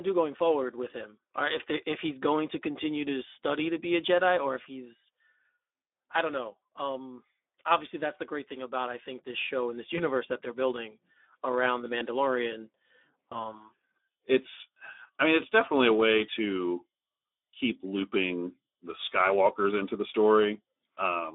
do going forward with him, or if they, if he's going to continue to study to be a Jedi, or if he's, I don't know. Um, obviously, that's the great thing about I think this show and this universe that they're building around the Mandalorian. Um, it's I mean, it's definitely a way to keep looping the Skywalkers into the story. Um,